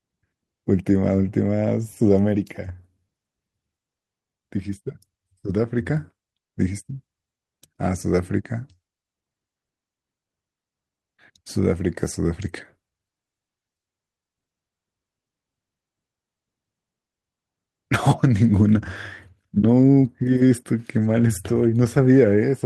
Última, última, Sudamérica, dijiste. ¿Sudáfrica? ¿Dijiste? Ah, Sudáfrica. Sudáfrica, Sudáfrica. No, ninguna. No, qué esto, qué mal estoy. No sabía, ¿eh? ¿Esa